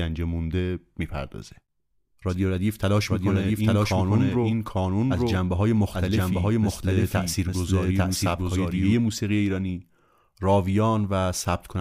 گنج مونده میپردازه رادیو ردیف تلاش میکنه این کانون رو از جنبه های مختلفی مثل تأثیرگذاری روی سبک های دیگه موسیقی ایرانی راویان و ثبت